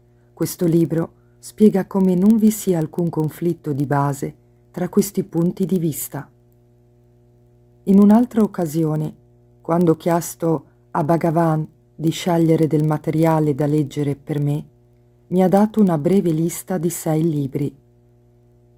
Questo libro spiega come non vi sia alcun conflitto di base tra questi punti di vista. In un'altra occasione, quando ho chiesto a Bhagavan di scegliere del materiale da leggere per me, mi ha dato una breve lista di sei libri.